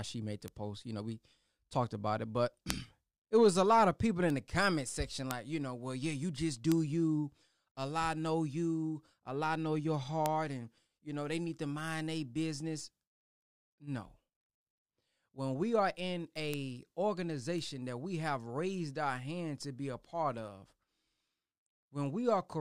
she made the post. You know, we talked about it, but it was a lot of people in the comment section, like, you know, well, yeah, you just do you. A lot know you. A lot know your heart, and you know they need to mind their business. No, when we are in a organization that we have raised our hand to be a part of when we are